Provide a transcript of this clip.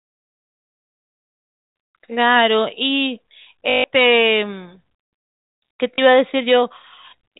Claro, y este, mm, ¿qué te iba a decir yo?